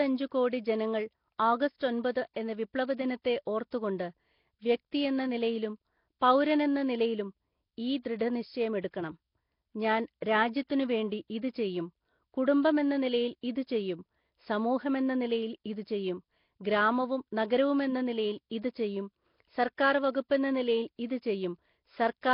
കോടി ജനങ്ങള്‍ ആഗസ്റ്റ് ഒന്‍പത് എന്ന വിപ്ലവദിനത്തെ ഓര്‍ത്തുകൊണ്ട് വ്യക്തിയെന്ന നിലയിലും പൗരനെന്ന നിലയിലും ഈ ദൃഢനിശ്ചയമെടുക്കണം. ഞാന്‍ രാജ്യത്തിനുവേണ്ടി, ഇതു ചെയ്യും, കുടുംബമെന്ന നിലയില്‍ ഇതു ചെയ്യും, സമൂഹമെന്ന നിലയില്‍ ഇതു ചെയ്യും, ഗ്രാമവും നഗരവുമെന്ന നിലയില്‍ ഇതു ചെയ്യും, സര്‍ക്കാര്‍ വകുപ്പെന്ന നിലയില്‍ ഇതു ചെയ്യും, സര്‍ക്കാരെന്ന